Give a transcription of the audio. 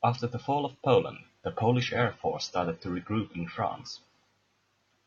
After the fall of Poland, the Polish Air Force started to regroup in France.